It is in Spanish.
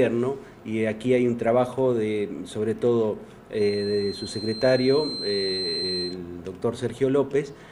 Gobierno y aquí hay un trabajo de, sobre todo, eh, de su secretario, el doctor Sergio López,